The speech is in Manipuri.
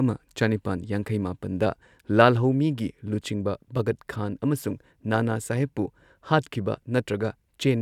ꯑꯃ ꯆꯅꯤꯄꯥꯟ ꯌꯥꯡꯈꯩ ꯃꯥꯄꯟꯗ, ꯂꯥꯜꯍꯧꯃꯤꯒꯤ ꯂꯨꯆꯤꯡꯕ ꯕꯈꯠ ꯈꯥꯟ ꯑꯃꯁꯨꯡ ꯅꯥꯅ ꯁꯥꯍꯤꯞꯄꯨ ꯍꯥꯠꯈꯤꯕ ꯅꯠꯇ꯭ꯔꯒ ꯆꯦꯟꯕ